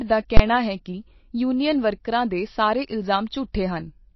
ਦਾ ਕਹਿਣਾ ਹੈ ਕਿ ਯੂਨੀਅਨ ਵਰਕਰਾਂ ਦੇ ਸਾਰੇ ਇਲਜ਼ਾਮ ਝੂਠੇ ਹਨ।